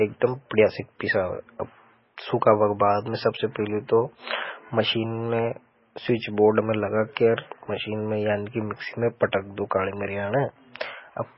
एकदम बढ़िया सेक पीसा वे अब सुकाबा के बाद में सबसे पहले तो मशीन में स्विच बोर्ड में लगाकर। मशीन में यानि की मिक्सी में पटक दो काली मिर्यान है अब